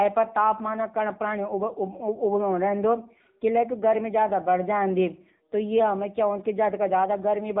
पर तापमान कारण पाणी उबलों रैंदू गरमी ज्यादा बढ ज्यांदी या म कि हूद की ज्तक गर्मी